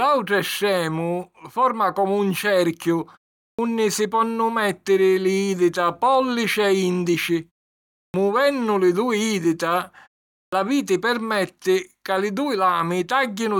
l'àutru estremu, forma comu un cerchiu unni si ponnu mèttiri li jìdita pòllici e ìndici. Muvennu li dui jìdita, la viti permetti ca li dui lami tàgghinu